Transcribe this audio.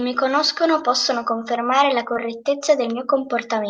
mi conoscono possono confermare la correttezza del mio comportamento.